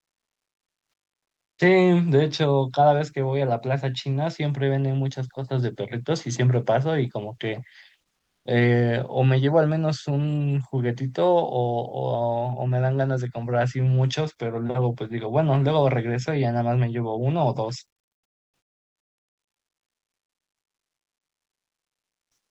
Sí, de hecho, cada vez que voy a la Plaza China siempre venden muchas cosas de perritos y siempre paso y como que eh, o me llevo al menos un juguetito o, o, o me dan ganas de comprar así muchos, pero luego pues digo, bueno, luego regreso y ya nada más me llevo uno o dos.